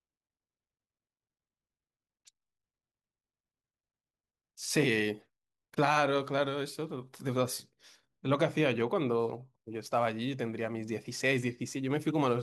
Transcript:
Sí, claro, claro, eso. lo- de verdad, sí. Es lo que hacía yo cuando yo estaba allí, yo tendría mis 16, 17. yo me fui como a los